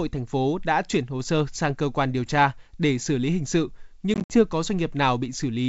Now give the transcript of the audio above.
thành phố đã chuyển hồ sơ sang cơ quan điều tra để xử lý hình sự, nhưng chưa có doanh nghiệp nào bị xử lý